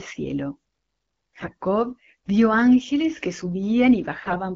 cielo. Jacob vio ángeles que subían y bajaban